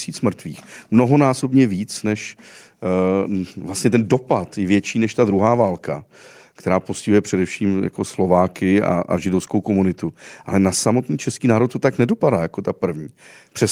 tisíc mrtvých, mnohonásobně víc než uh, vlastně ten dopad je větší než ta druhá válka která postihuje především jako Slováky a, a židovskou komunitu. Ale na samotný český národ to tak nedopadá jako ta první. Přesto